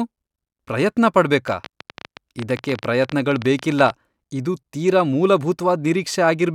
ಪ್ರಯತ್ನ ಪಡ್ಬೇಕಾ? ಇದಕ್ಕೆ ಪ್ರಯತ್ನಗಳ್ ಬೇಕಿಲ್ಲ, ಇದು ತೀರಾ ಮೂಲಭೂತ್ವಾದ್ ನಿರೀಕ್ಷೆ